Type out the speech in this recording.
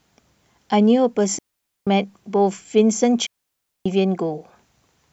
I knew a person met both Vincent Vivien Goh